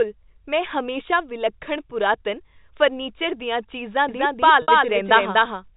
ਮੈਂ ਹਮੇਸ਼ਾ ਵਿਲੱਖਣ ਪੁਰਾਤਨ ਫਰਨੀਚਰ ਦੀਆਂ ਚੀਜ਼ਾਂ ਦੀ ਭਾਲ ਵਿੱਚ ਰਹਿੰਦਾ ਹਾਂ।